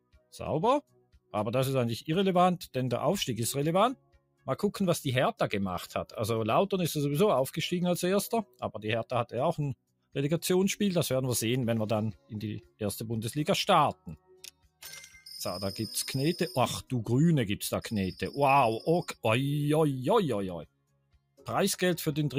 Sauber. Aber das ist eigentlich irrelevant, denn der Aufstieg ist relevant. Mal gucken, was die Hertha gemacht hat. Also Lautern ist ja sowieso aufgestiegen als erster, aber die Hertha hatte ja auch ein Relegationsspiel. Das werden wir sehen, wenn wir dann in die erste Bundesliga starten. So, da gibt's Knete. Ach du Grüne gibt's da Knete. Wow, okay. Oi, oi, oi, oi, oi. Preisgeld für den